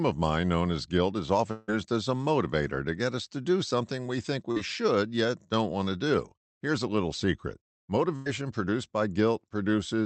of mind known as guilt is often used as a motivator to get us to do something we think we should yet don't want to do. Here's a little secret Motivation produced by guilt produces